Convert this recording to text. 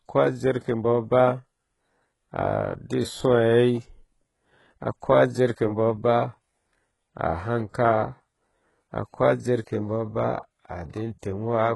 kpho ajer ebooh abaa a da sho heei asha kpo a jer ke boh abah a hanka asa kpho a jer kr booh abaa a dei temuwa asa